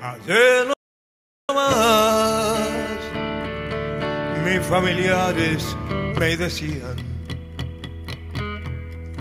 Ayer nomás mis familiares me decían